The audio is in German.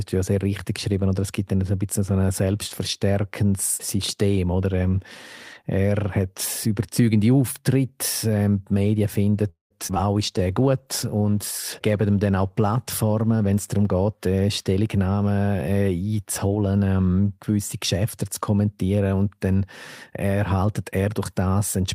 hast du ja sehr richtig geschrieben, oder es gibt dann so ein bisschen so ein selbstverstärkendes System, oder? Ähm, er hat überzeugende Auftritte, ähm, die Medien finden, wow, ist der gut und geben ihm dann auch Plattformen, wenn es darum geht, äh, Stellungnahmen äh, einzuholen, ähm, gewisse Geschäfte zu kommentieren und dann erhaltet er durch das